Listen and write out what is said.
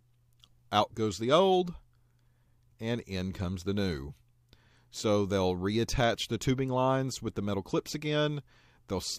Out goes the old and in comes the new. So they'll reattach the tubing lines with the metal clips again. They'll